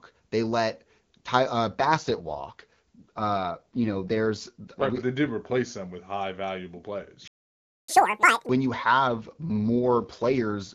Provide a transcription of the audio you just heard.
They let Ty, uh, Bassitt walk. Uh, you know, there's right, we, but they did replace them with high valuable players. Sure, yeah. but when you have more players